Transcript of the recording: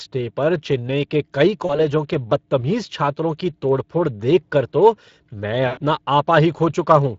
Day पर चेन्नई के कई कॉलेजों के बद्तमीज़ छात्रों की तोड़फोड़ देखकर तो मैं अपना आपा ही खो चुका हूँ।